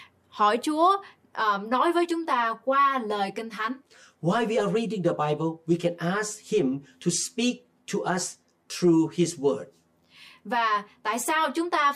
hỏi Chúa uh, nói với chúng ta qua lời Kinh Thánh. While we are reading the Bible, we can ask Him to speak to us through His Word. Và tại sao chúng ta